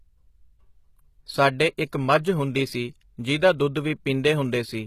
ਸਾਡੇ ਇੱਕ ਮੱਝ ਹੁੰਦੀ ਸੀ ਜੀਹਦਾ ਦੁੱਧ ਵੀ ਪੀਂਦੇ ਹੁੰਦੇ ਸੀ.